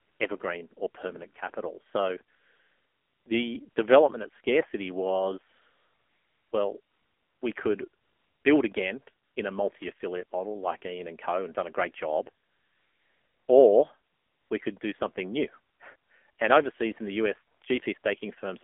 evergreen or permanent mm. capital. So the development at scarcity was, well, we could build again in a multi-affiliate model like Ian and Co. and done a great job, or we could do something new. And overseas in the US, GP staking firms